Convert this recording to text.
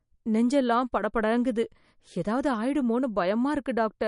நெஞ்செல்லாம் படபடங்குது ஏதாவது ஆயிடுமோ பயமா இருக்கு டாக்டர்